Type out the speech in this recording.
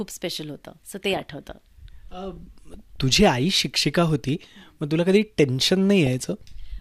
खूप स्पेशल होतं सो ते आठवतं तुझी आई शिक्षिका होती मग तुला कधी टेन्शन नाही यायचं